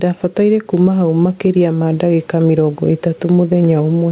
ndabataire kuuma hau makiria ma dagika mĩrongo itatũ mũthenya ũmwe.